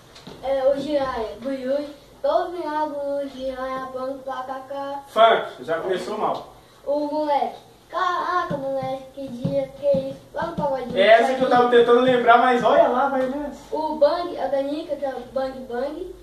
É o do Buyui, Todo Milagro, Jiraya, Banco, Pacacá. Funk, já começou mal. O moleque, caraca moleque, que dia, que é isso, lá no pagodinho. É essa que eu tava tentando lembrar, mas olha lá, vai nessa. O Bang, a Danica, que é o Bang Bang.